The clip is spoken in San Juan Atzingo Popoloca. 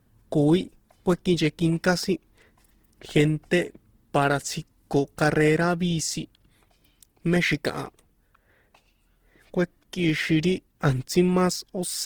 koi kuekinchekinká sin gente para tsjiko carrera bici mé xi̱kaha kuekꞌixin ri a̱ntsí más ósé